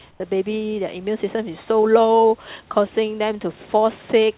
the baby their immune system is so low causing them to fall sick